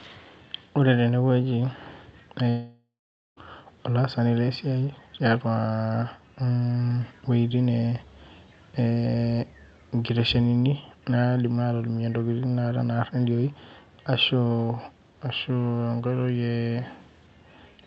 Ore tenewueji, olaasani lesiai eta iwueitin nkiteshenini naidimi atolimunye intokiting tanakata enaa irredioi, ashu enkoitoi